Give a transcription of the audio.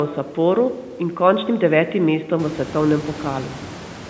v Saporu in končnim devetim mestom v svetovnem pokalu.